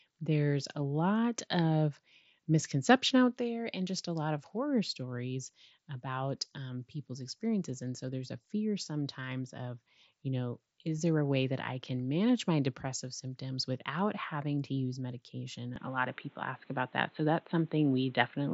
there's a lot of misconception out there and just a lot of horror stories about um, people's experiences. And so there's a fear sometimes of, you know, is there a way that I can manage my depressive symptoms without having to use medication? A lot of people ask about that. So that's something we definitely